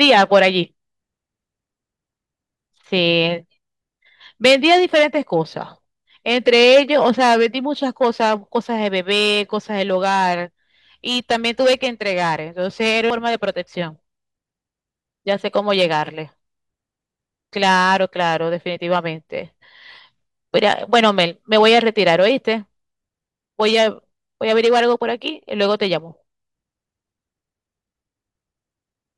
vendía por allí. Sí, Vendía diferentes cosas. Entre ellos, o sea, vendí muchas cosas, cosas de bebé, cosas del hogar, y también tuve que entregar. Entonces era forma de protección. Ya sé cómo llegarle. Claro, claro, definitivamente. Mira, bueno, Mel, me voy a retirar, ¿oíste? Voy a, voy a averiguar algo por aquí y luego te llamo.